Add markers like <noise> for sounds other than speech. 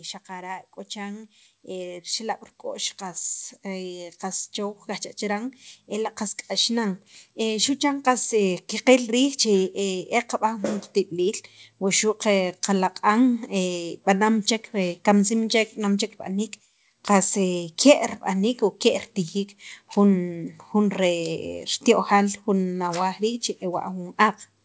xaqara' k'o chiran rixalab' rik'o'x qas <hesitation> qas chuj kajcha' chiran re ela' qask'ax nan <hesitation> e qab'an jun qatib'iliil wuxu' qe qalaq'an <hesitation> b'anam chek, kamsiim chek, b'anam chek rib'aniik qas <hesitation> ke' rib'aniik o ke' ritijiik jun jun re riti'ojal jun awaj rii' che ewa' jun aaq.